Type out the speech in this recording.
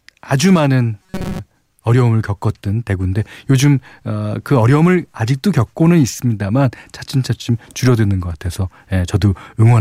아주 많은 어, 어려움을 겪었던 대구인데 요즘 어, 그 어려움을 아직도 겪고는 있습니다만 차츰차츰 줄어드는 것 같아서 예, 저도 응원하고